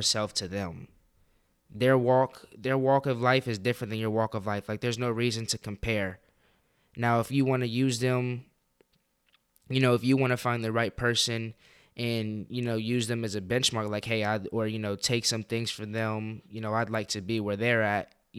yourself to them. Their walk, their walk of life is different than your walk of life. Like there's no reason to compare. Now, if you want to use them, you know, if you want to find the right person and you know use them as a benchmark like hey i or you know take some things for them you know i'd like to be where they're at you